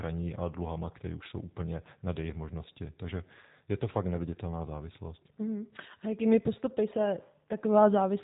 hraní a dluhama, kteří už jsou úplně nad jejich možnosti. Takže je to fakt neviditelná závislost. Mm. A jakými postupy se taková závislost